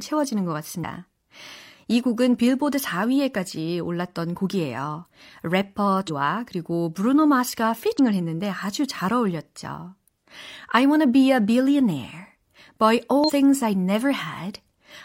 채워지는 것 같습니다. 이 곡은 빌보드 4위에까지 올랐던 곡이에요. 래퍼 맥코이와 그리고 브루노 마스가 피처링을 했는데 아주 잘 어울렸죠. I wanna be a billionaire. Buy all things I never had.